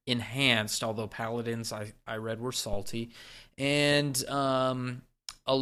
enhanced, although paladins I, I read were salty. And um, a